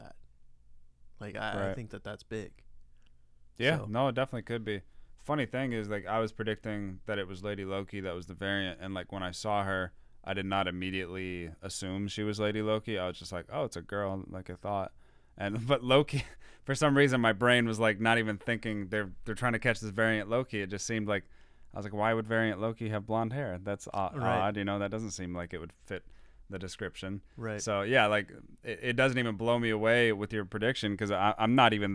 that." Like I, right. I think that that's big. Yeah, so. no, it definitely could be. Funny thing is, like I was predicting that it was Lady Loki that was the variant, and like when I saw her, I did not immediately assume she was Lady Loki. I was just like, "Oh, it's a girl," like I thought. And but Loki, for some reason, my brain was like not even thinking they're they're trying to catch this variant Loki. It just seemed like I was like, why would Variant Loki have blonde hair? That's odd. Right. You know, that doesn't seem like it would fit the description. Right. So yeah, like it, it doesn't even blow me away with your prediction because I'm not even